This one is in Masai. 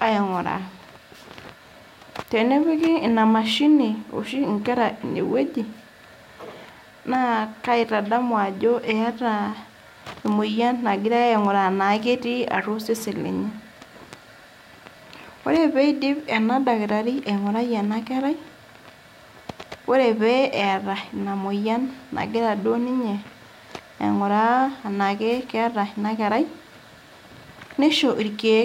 ainguraa . Tenepiki inamashini oshi inkera inewueji naitadamu ajo keetae emoyian nagirae ainguraa naa ketii osesen lenye. Ore peidip eledakitari aingurai enakerai , ore pee eidip aingurai inamoyian enakeeta inakerai nisho irkiek